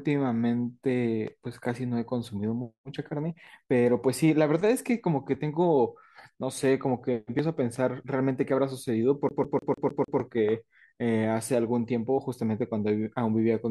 últimamente, pues casi no he consumido mu- mucha carne. Pero pues sí, la verdad es que como que tengo, no sé, como que empiezo a pensar realmente qué habrá sucedido porque eh, hace algún tiempo, justamente cuando vi- aún vivía con